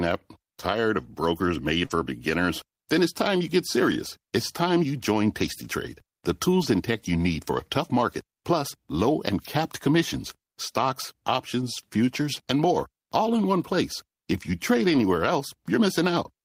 app? Tired of brokers made for beginners? Then it's time you get serious. It's time you join Tasty Trade, the tools and tech you need for a tough market, plus low and capped commissions, stocks, options, futures, and more, all in one place. If you trade anywhere else, you're missing out.